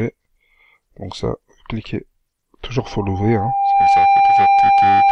Donc ça, vous cliquez. Toujours faut l'ouvrir, hein. c'est comme ça, faut toujours cliquer,